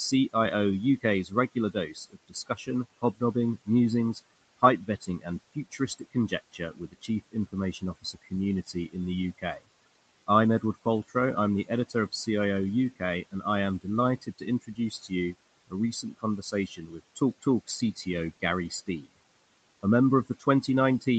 CIO UK's regular dose of discussion, hobnobbing, musings, hype vetting, and futuristic conjecture with the Chief Information Officer community in the UK. I'm Edward Qualtrough, I'm the editor of CIO UK, and I am delighted to introduce to you a recent conversation with TalkTalk CTO Gary Steen. A member of the 2019